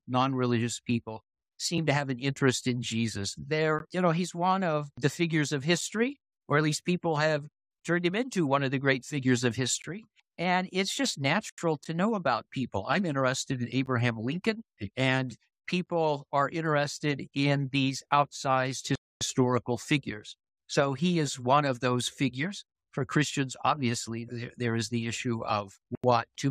non religious people, seem to have an interest in Jesus. There, you know, he's one of the figures of history, or at least people have turned him into one of the great figures of history. And it's just natural to know about people. I'm interested in Abraham Lincoln, eh, and people are interested in these outsized historical figures. So he is one of those figures. For Christians, obviously, there, there is the issue of what to